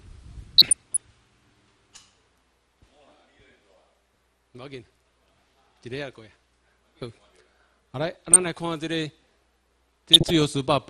要紧，一日也过。好，来，咱来看这个，这自由时报报